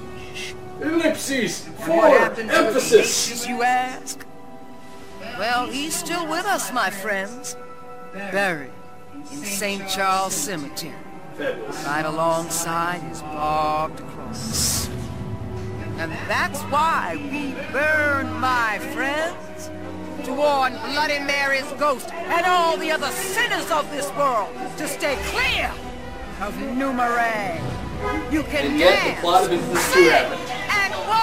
Ellipses for emphasis. you ask? Well, he's still with us, my friends buried in St. Charles Cemetery, right alongside his barbed cross. And that's why we burn, my friends, to warn Bloody Mary's ghost and all the other sinners of this world to stay clear of New Marais. You can and yet dance, the plot of Inquisition and